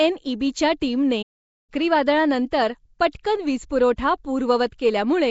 टी.एन.ई.बी.च्या टीमने चक्रीवादळानंतर पटकन वीजपुरवठा पूर्ववत केल्यामुळे